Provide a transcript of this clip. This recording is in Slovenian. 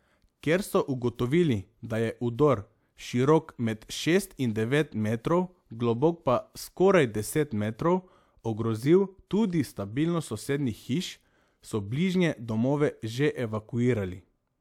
Ker so ugotovili, da je udor, širok med šest in devet metrov, globok pa skoraj deset metrov, ogrozil tudi stabilnost sosednjih hiš, so bližnje domove že evakuirali.